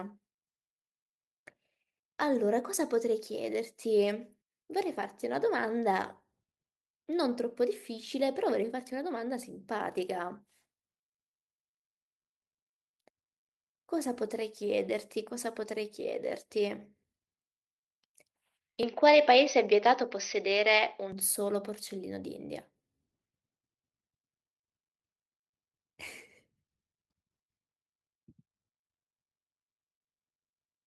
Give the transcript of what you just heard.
allora, cosa potrei chiederti? Vorrei farti una domanda non troppo difficile, però vorrei farti una domanda simpatica. Cosa potrei chiederti? Cosa potrei chiederti? In quale paese è vietato possedere un solo porcellino d'India?